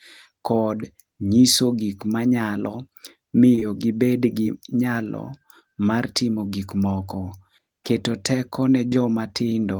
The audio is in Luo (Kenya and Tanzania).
kod nyiso gik manyalo miyo gibed gi nyalo mar timogikmoko. Keto teko ne joma tinde: